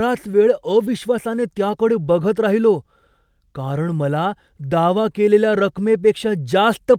बराच वेळ अविश्वासाने त्याकडे बघत राहिलो, कारण मला दावा केलेल्या रकमेपेक्षा जास्त